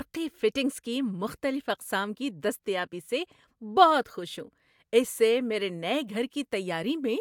برقی فٹنگز کی مختلف اقسام کی دستیابی سے بہت خوش ہوں۔ اس سے میرے نئے گھر کی تیاری میں